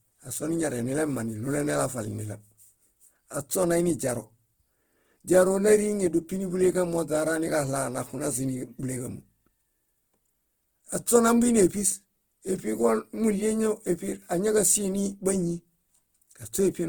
asoiñareŋ nilemma niɭulenelafali niɭew. Aśoo nainiźaro. Źaro náriiŋe dépiniḃuleġamo oźaraniġaɭaa naxunazim níḃuleġamo. Aśo nambuini éṗis. Éṗiġo- muɭie ñoo éṗiañaġasie ni báñi. Aśoo éṗi